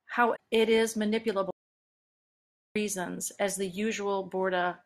However, it is manipulable, reasons as the usual Borda